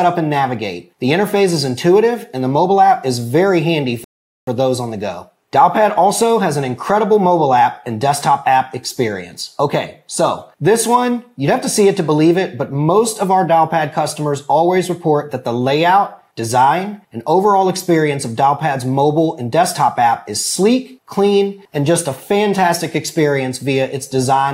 up and navigate. The interface is intuitive and the mobile app is very handy for those on the go. Dialpad also has an incredible mobile app and desktop app experience. Okay, so this one, you'd have to see it to believe it, but most of our Dialpad customers always report that the layout, design, and overall experience of Dialpad's mobile and desktop app is sleek, clean, and just a fantastic experience via its design